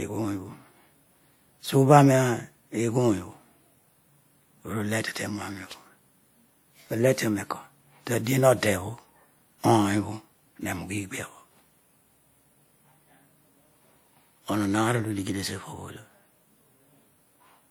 neghool obho subham eghorl obho uruleti tewuami obho wetuim eko? Tadiel to debho, onyobho memugh igbia bho onon aar olo udighidio tesopobho olo